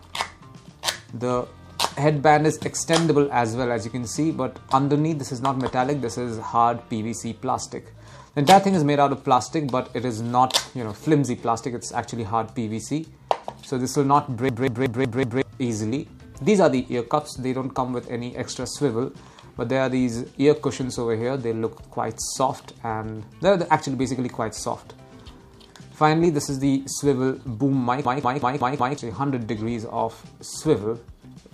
The headband is extendable as well as you can see but underneath this is not metallic this is hard PVC plastic the entire thing is made out of plastic, but it is not, you know, flimsy plastic. It's actually hard PVC. So this will not break easily. These are the ear cups. They don't come with any extra swivel, but there are these ear cushions over here. They look quite soft and they're actually basically quite soft. Finally, this is the swivel boom mic. 100 degrees of swivel